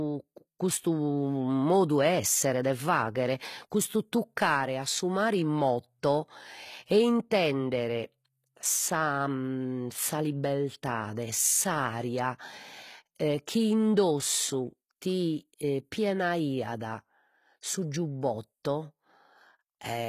custu modu 'e esser, de fagher, custu tuccare a su mare in moto e intender sa sa libbertade, s'aria e chi in dossu ti e pienaiat su giubbotto e